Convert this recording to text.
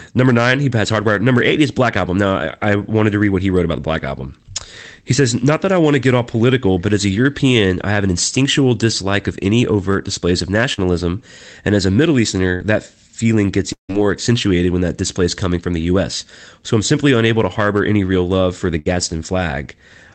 Number nine, he has hardware. Number eight is Black Album. Now, I, I wanted to read what he wrote about the Black Album. He says, "Not that I want to get all political, but as a European, I have an instinctual dislike of any overt displays of nationalism, and as a Middle Easterner, that feeling gets more accentuated when that display is coming from the U.S. So I'm simply unable to harbor any real love for the Gadsden flag."